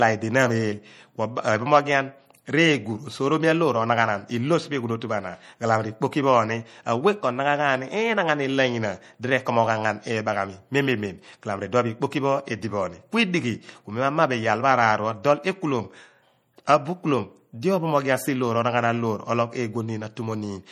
idina alleey epho moghian rosoromi aloor reeghu onaghanaan elo siphe eghunnotu pho anna ghalamo r/ikpoki phooni. Awe kanaghaghaani linaghan ilo anyin a di re como ghan ghan ibaghami meme mem khalamo idion pho okpoki pho edi booni. Kuidighi ku mi ma ma bo iyaal pho araar pho dool ekuulom. Arukuloom di onaghanaan si loor otoogh eeghu nyoniin atum nyo niin